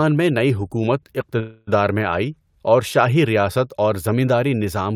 میں نئی حکومت اقتدار میں آئی اور شاہی ریاست اور زمینداری نظام